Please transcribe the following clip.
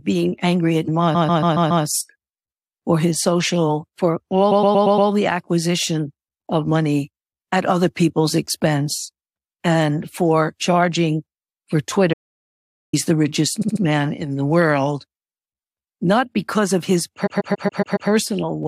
being angry at Musk, or his social for all the acquisition of money at other people's expense and for charging for Twitter he's the richest man in the world, not because of his personal